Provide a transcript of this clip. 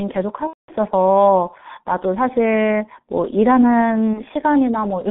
계속 하고 있어서, 나도 사실, 뭐, 일하는 시간이나 뭐,